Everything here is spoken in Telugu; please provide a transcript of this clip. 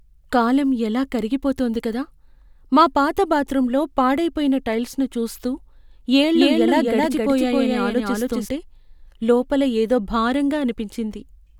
కాలం ఎలా కరిగిపోతుంది కదా. మా పాత బాత్రూంలో పాడైపోయిన టైల్స్ను చూస్తూ, ఏళ్లు ఎలా గడిచిపోయాయని ఆలోచిస్తుంటే.. లోపల ఏదో భారంగా అనిపించింది.